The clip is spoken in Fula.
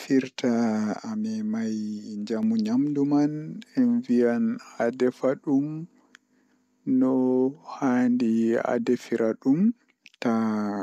toyta ko feewi koñal, jawdi, walla worɓe ngoo hite jooni, mi waɗa toyta worɓe. Worɓe ɗoo njamni waɗi rewɓe njari naange waɗa moƴƴi e nguurii kaɗe. Tumaade mi toyta